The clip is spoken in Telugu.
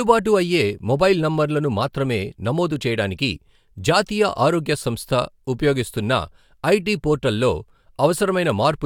చెల్లుబాటు అయ్యే మొబైల్ నంబర్లను మాత్రమే నమోదు చేయడానికి జాతీయ ఆరోగ్య సంస్థ ఉపయోగిస్తున్నఐటీ పోర్టల్లో అవసరమైన మార్పులు